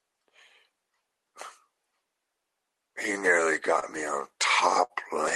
He nearly got me on the top